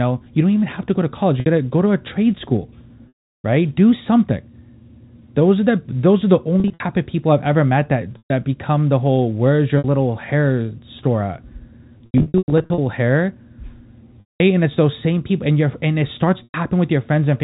know, you don't even have to go to college. You got to go to a trade school, right? Do something. Those are the those are the only type of people I've ever met that that become the whole "Where's your little hair store at?" You do little hair right? And it's those same people, and your and it starts to happen with your friends and